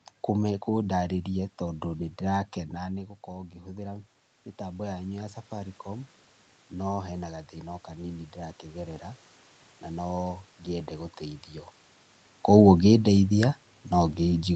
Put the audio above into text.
ũndarĩrie tondũ nĩndĩrakena nĩ gũkorwo ngĩhũthĩra mĩtambi yanyu ya Safaricom, no hena gathĩna o kanini ndĩrakĩgerera, na no ngĩende gũteithio. Kuoguo ũngĩndeithia no njigue